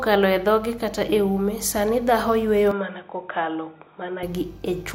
kokalo e dhoge kata e ume ,sani ndaho yueyo mana kokalo mana gi e